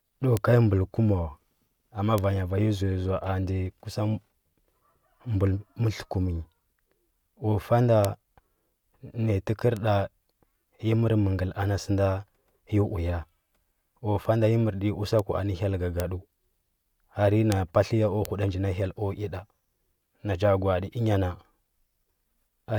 yo kai bəl kumu wa amma vanya via nyi zoi-zoa a ndiya kusan bəl məkəkum nyi o fa nda naya təkər da nyi mər mənngəl anan sə nda ya uya o fa nda nyi mər də nyi sər usakua hyel gagada har ya na patlə ya o huda nji na hyellu i da nan ja gwa adə ənya na a